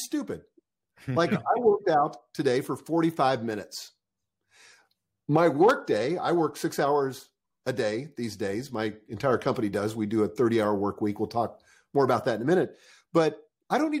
stupid. Like I worked out today for 45 minutes. My work day, I work six hours a day these days. My entire company does. We do a 30 hour work week. We'll talk more about that in a minute. But I don't need